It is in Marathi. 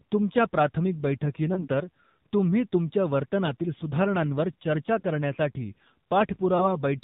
तुमच्या प्राथमिक बैठकीनंतर, तुम्ही तुमच्या वर्तनातील सुधारणांवर चर्चा करण्यासाठी पाठपुरावा बैठक